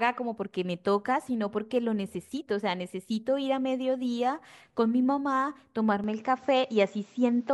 como porque me toca, sino porque lo necesito, o sea, necesito ir a mediodía con mi mamá, tomarme el café y así siento